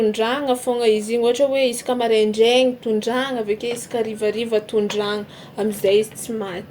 tondrahagna foagna izy iny ohatra hoe isaka maraindraina tondrahagna avy akeo isaka harivariva tondrahagna am'zay izy tsy maty.